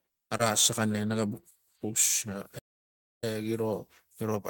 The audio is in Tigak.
Xara saxa ne nabux xus e giro giro